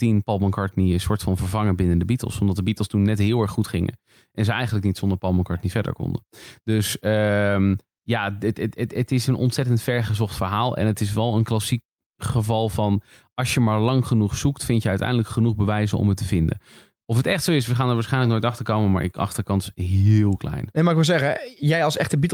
Paul McCartney een soort van vervangen binnen de Beatles. Omdat de Beatles toen net heel erg goed gingen. En ze eigenlijk niet zonder Paul McCartney verder konden. Dus ehm, ja, het, het, het, is een ontzettend vergezocht verhaal. En het is wel een klassiek geval van als je maar lang genoeg zoekt, vind je uiteindelijk genoeg bewijzen om het te vinden. Of het echt zo is, we gaan er waarschijnlijk nooit achter komen, maar ik achterkans heel klein. En maar ik wil zeggen, jij als echte